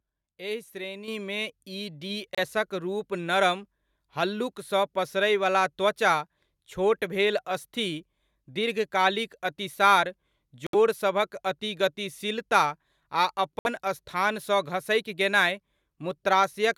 एहि श्रेणीमे ई.डी.एस.क रूप नरम, हल्लुकसँ पसरैवला त्वचा, छोट भेल अस्थि, दीर्घकालिक अतिसार, जोड़ सभक अति गतिशीलता आ अपन स्थानसँ घसकि गेनाइ, मूत्राशयक